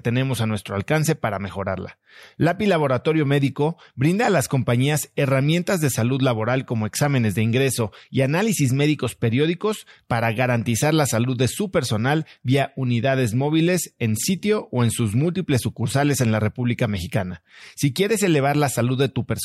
tenemos a nuestro alcance para mejorarla. LAPI Laboratorio Médico brinda a las compañías herramientas de salud laboral como exámenes de ingreso y análisis médicos periódicos para garantizar la salud de su personal vía unidades móviles en sitio o en sus múltiples sucursales en la República Mexicana. Si quieres elevar la salud de tu